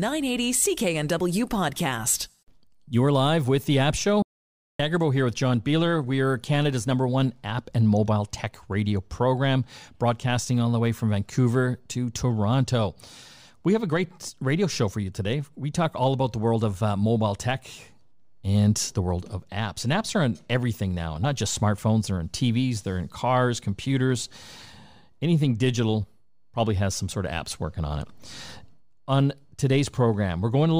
980 CKNW podcast. You're live with the App Show. Agerbo here with John Biehler. We are Canada's number one app and mobile tech radio program, broadcasting all the way from Vancouver to Toronto. We have a great radio show for you today. We talk all about the world of uh, mobile tech and the world of apps. And apps are on everything now, not just smartphones, they're on TVs, they're in cars, computers, anything digital probably has some sort of apps working on it on today's program. We're going a little